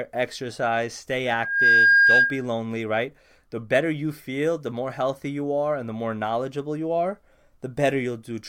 exercise, stay active, don't be lonely, right? The better you feel, the more healthy you are and the more knowledgeable you are, the better you'll do